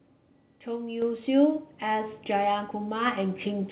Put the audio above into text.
Chong Ying Siew S Jayakumar and Kin